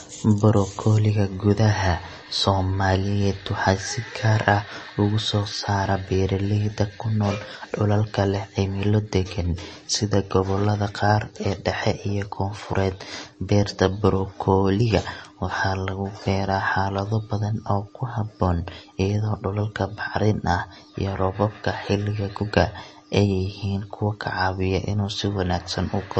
Bargolika gudaha soomaliya waxay sii gar ah ogu sosar barilayda kunol dulka laah cilimada dagan, sidaa gawalada qar daxa iyo gon furad barta bargolida, waxaa lagu barah xalad baadan oo ku habon ayada dulka baxdin ah roobka xilika gukaa, ayihin ku cawiyoh sii wagsan igu